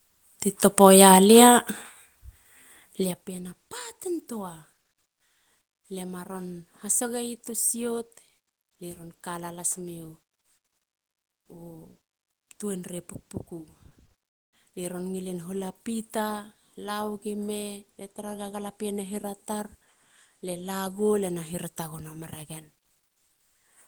Ti topo ya lia. lia pien a patin tua. lie maron hasogeyi tu siot. li kala las meyu tuenrei pukpuku. li ron ngilin hula pita. lawegi me. tara rega galapien e hiratar. lie lago. lie na hirata gono meragen.